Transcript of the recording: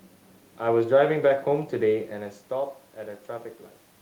I was driving back home today and had stopped at a traffic light